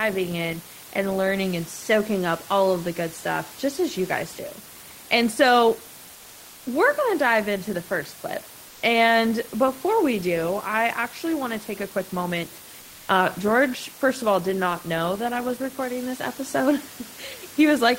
diving in and learning and soaking up all of the good stuff, just as you guys do. And so we're going to dive into the first clip. And before we do, I actually want to take a quick moment uh, George, first of all, did not know that I was recording this episode. he was like,